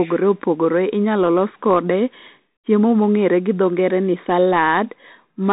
mopogore opogore. Inyalo los kode chiemo mong'ere gi dho ngere ni salad